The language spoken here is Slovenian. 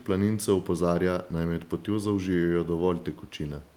planince opozarja, naj med potjo zaužijejo dovolj tekočine.